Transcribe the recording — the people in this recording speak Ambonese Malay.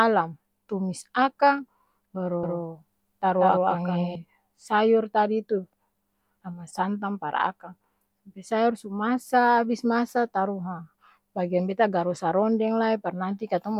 salam tumis akang, baru taro akang ee sayor tadi tu, ramas santang par akang, sampe sayor su masa, abis masa taru haa bageang beta garu sarondeng lai par nanti katong